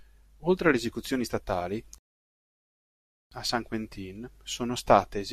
Oltre alle esecuzioni statali, a San Quentin sono state